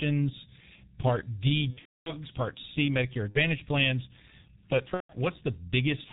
physicians, part D drugs, part C Medicare Advantage plans. But Frank, what's the biggest